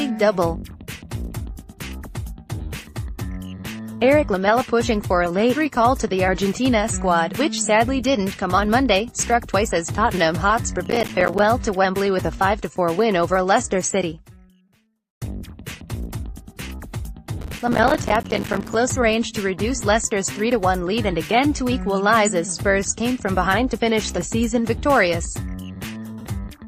League double. Eric Lamela pushing for a late recall to the Argentina squad, which sadly didn't come on Monday, struck twice as Tottenham Hotspur bid farewell to Wembley with a 5-4 win over Leicester City. Lamela tapped in from close range to reduce Leicester's 3-1 lead and again to equalise as Spurs came from behind to finish the season victorious.